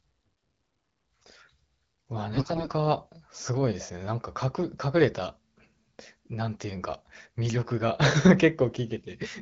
わ、なかなかすごいですね。なんか隠隠れた、なんていうんか、魅力が 結構聞けて。い